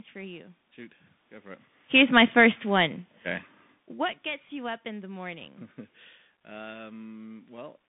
for you. Shoot, go for it. Here's my first one. Okay. What gets you up in the morning? um, well,